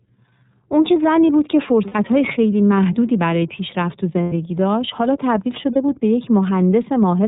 اون که زنی بود که فرصتهای خیلی محدودی برای پیشرفت تو زندگی داشت، حالا تبدیل شده بود به یک مهندس ماهر